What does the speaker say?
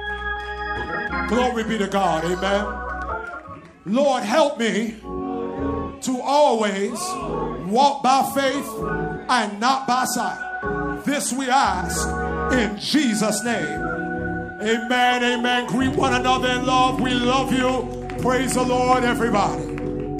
Hallelujah. Glory be to God. Amen. Lord, help me to always walk by faith and not by sight. This we ask in Jesus' name. Amen, amen. Greet one another in love. We love you. Praise the Lord, everybody.